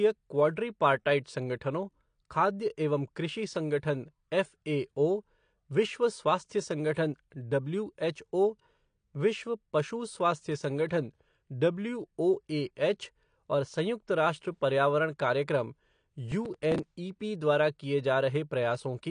quadripartite संगठनों, खाद्य एवं कृषि संगठन एफ़एओ, विश्व स्वास्थ्य संगठन डब्ल्यूएचओ, विश्व पशु स्वास्थ्य संगठन डब्ल्यूओएएच और संयुक्त राष्ट्र पर्यावरण कार्यक्रम यूएनईपी द्वारा किए जा रहे प्रयासों की